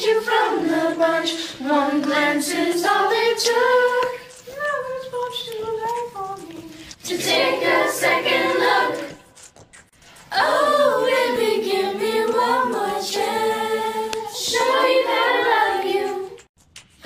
you from the bunch. One glance is all it